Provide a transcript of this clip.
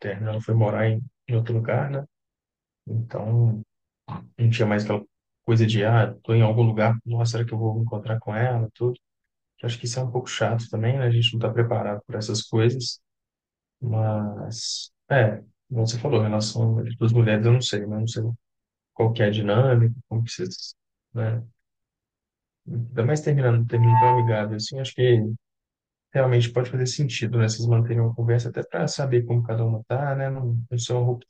término, ela foi morar em, em outro lugar, né? Então, não tinha mais aquela coisa de, ah, tô em algum lugar, nossa, será que eu vou encontrar com ela, tudo. Eu acho que isso é um pouco chato também, né? A gente não tá preparado para essas coisas, mas, é, como você falou, em relação às duas mulheres, eu não sei, né? Eu não sei qual que é a dinâmica, como que vocês, né? Ainda mais terminando, terminando tão amigável assim, acho que realmente pode fazer sentido, né? Vocês manterem uma conversa até para saber como cada uma tá, né? Não, não ser uma ruptura